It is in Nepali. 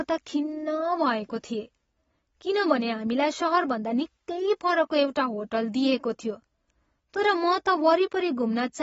त खिन्न भएको थिएँ किनभने हामीलाई सहरभन्दा निकै परको एउटा होटल दिइएको थियो तर म त वरिपरि घुम्न